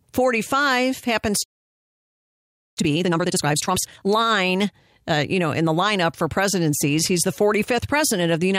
45 happens to be the number that describes Trump's line. Uh, you know, in the lineup for presidencies. He's the 45th president of the